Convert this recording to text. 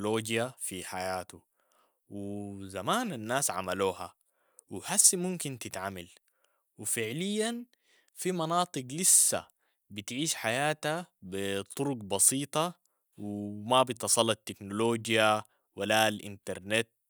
تكنولوجيا في حياته و زمان الناس عملوها و حسي ممكن تتعمل و فعلياً في مناطق لسه بتعيش حياته بطرق بسيطة و ما بتصل التكنولوجيا ولا الإنترنت